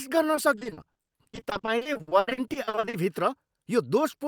गर्न सक्दिनँ कि तपाईँले वारेन्टी अवधिभित्र यो दोषपूर्ण